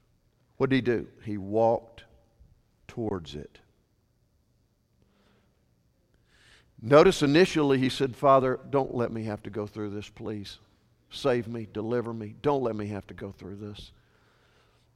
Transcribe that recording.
what did he do? He walked towards it. Notice initially he said, Father, don't let me have to go through this, please. Save me, deliver me. Don't let me have to go through this.